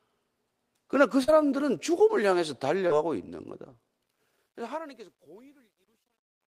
그러나 그 사람들은 죽음을 향해서 달려가고 있는 거다. 그래서 하나님께서 공의를 이루시는 방법이